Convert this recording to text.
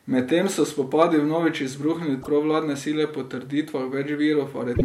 Medtem so spopadi vnovič izbruhnili provladne sile po trditvah več virov